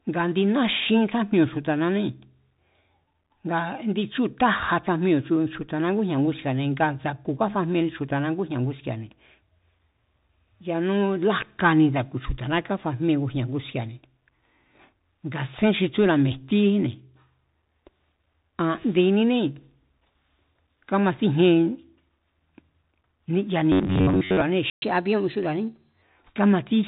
Nga indi náxín tsájmiu chju̱ta̱nané, ngaa̱ indi chúu̱ tája tsajmiu̱ chju̱ta̱na ngújña̱ nguski̱a̱, ngaa̱ ndsa̱ku̱ kafajmieni chju̱ta̱na ngújña̱ nguski̱a̱ne̱, yanú yajkani ndsa̱ku̱ chju̱ta̱na tsájmie ngujña̱ nguski̱a̱ne̱ nga tsén xi tsúra̱ mi̱e̱ jtíéjínne̱, an nde̱ninée̱ kámatsíjien ni'ya ni̱ndi̱ mixúnra̱anee̱ xi avíón mixunra̱ané kamatsíjien